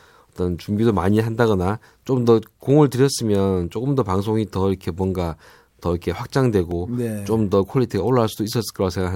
어떤 준비도 많이 한다거나 좀 더 공을 들였으면 조금 더 방송이 더 이렇게 뭔가 더 이렇게 확장되고 네. 좀더 퀄리티가 올라갈 수도 있었을 거라